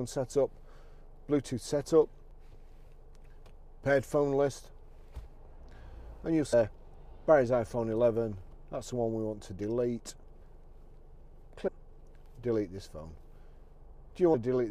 setup, Bluetooth setup, paired phone list, and you'll see there Barrie's iPhone 11, that's the one we want to delete. Click delete this phone. Do you to delete